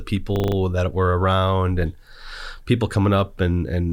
people that were around and people coming up and, and